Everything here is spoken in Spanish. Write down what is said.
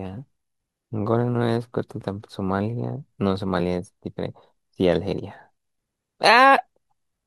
Angola no es Coto tampoco Somalia. No, Somalia es diferente. Sí, Algeria. Ah,